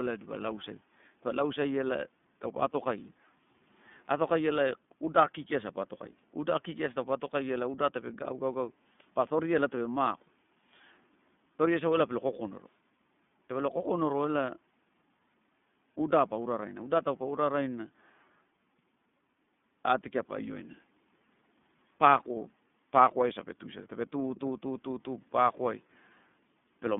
ela dipa lausaia, taupe lausaia ela taupe atokaia. Atokai elae uda kiki asa pa atokaia, uda kiki asa taupe atokaia ela uda tape gaugaugau pa toria ela tape mako toriaisau pelo kokonoro, tape lo kokonoro ela uda pa uraraina, uda taupe ura raina atikiai pa io waina. Pako, pakoaiasa pe tuisala, tape tu tu tu, tu, tu pakoai pelo